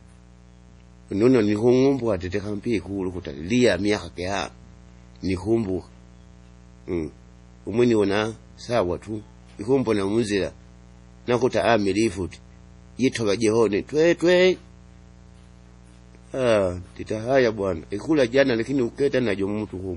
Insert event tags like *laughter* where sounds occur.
*noise* lunonwa nikung'umbuka ati tikampi ikura ukuti alia miaka kihano nikumbuka *noise* *hesitation* umwene uwona sawa tu ikumbona munzira, nakuta amilifuti, jitova jihone twee twee! *noise* *hesitation* ndita haya bwana ikura jana lakini uketa najo muntuku